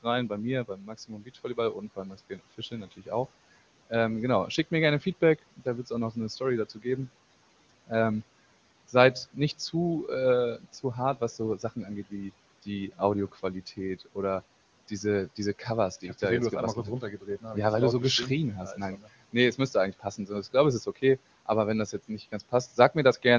rein, bei mir, beim Maximum Beach Volleyball und bei Max Ben Official natürlich auch. Ähm, genau, schickt mir gerne Feedback, da wird es auch noch so eine Story dazu geben. Ähm, seid nicht zu, äh, zu hart, was so Sachen angeht wie die Audioqualität oder diese, diese Covers, die ich, ich da gesehen, jetzt du hast einmal kurz runtergedreht. Ne? Ja, weil du so geschrien, hast. Nein, so, ne? nee, es müsste eigentlich passen. ich glaube, es ist okay. Aber wenn das jetzt nicht ganz passt, sag mir das gerne